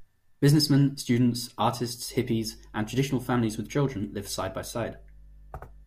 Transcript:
Businessmen, students, artists, hippies and traditional families with children live side-by-side.